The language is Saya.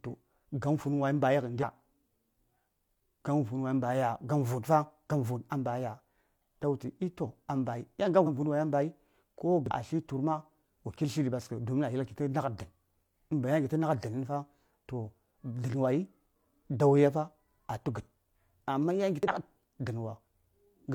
tu gam vun wai mbai ghəndiya? gam vun wai mbagam vun wai mbaya? gam vun fa gam vun gam vun a mbaya ta wultu eee toh a mbayi yan gam gam vun wa ya mbai ko gəd a tli tu:r ma wa sutədi baskə domin a yel ghə kitə naghad dən in bayan kitə naghad dənaŋ fa toh dənwai da wuya fa a tu gəd amma yan kitə naghad dənwa gəd